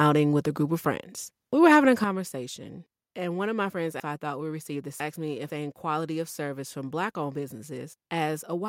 outing with a group of friends. We were having a conversation, and one of my friends asked me if I thought we received the same quality of service from Black owned businesses as a